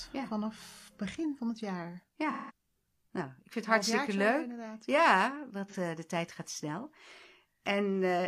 Vanaf begin van het jaar. Ja. Nou, ik vind het hartstikke leuk. Inderdaad. Ja, dat eh, de tijd gaat snel. En eh, ik